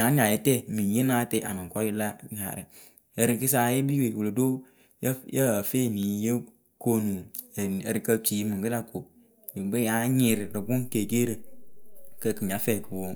Anianiayeetɛ mɨ nyiye náa tɛŋ anʊŋkɔrɩ la gaarǝ ǝrɨkǝ sa le kpii we wɨ lo ɖo Yǝ fɨ eni yo koo ǝrɨkǝ tui mɨŋkɨsa ko yɨŋ kpɛ ya nyɩrɩ rɨ gʊŋceeceerǝ kɨ kɨ nya fɛɛ kɨ poŋ